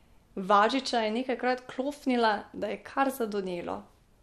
Važiča je nekajkrat klofnila, da je kar zadonelo.